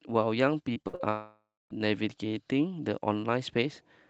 while young people are navigating the online space